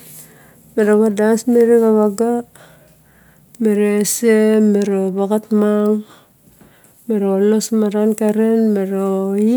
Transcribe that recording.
me na vadas me ure xa vaga me rese mera vaxat mang me rolos maran karen me noing